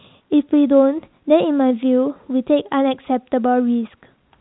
if we don't then in my view we take unacceptable risks